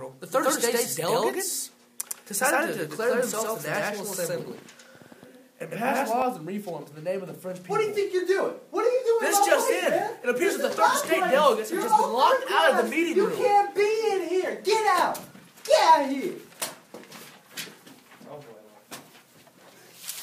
General, the Third Estate's delegates, decided to declare themselves the National Assembly and pass laws and reforms in the name of the French people. What do you think you're doing? What are you doing? This just life, in. Man? It appears that the third state delegates have just been locked out of the meeting you room. You can't be in here. Get out. Get out of here. Oh,